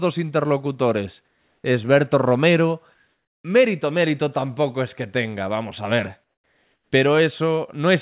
dos interlocutores es Berto Romero, mérito, mérito tampoco es que tenga, vamos a ver. Pero eso no es